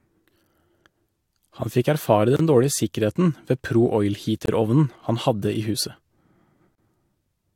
Han fikk erfare den dårlige sikkerheten ved Pro Oil Heater-ovnen han hadde i huset.